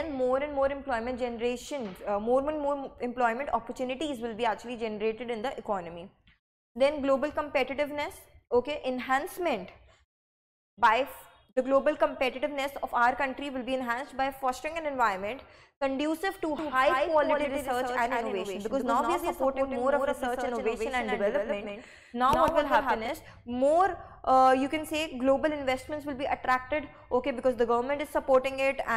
more and more employment generations, uh, more and more employment opportunities will be actually generated in the economy. Then global competitiveness, okay, enhancement by the global competitiveness of our country will be enhanced by fostering an environment conducive to high quality research and innovation because now we are supporting more of research, innovation and development. Now what will happen is more uh, you can say global investments will be attracted okay because the government is supporting it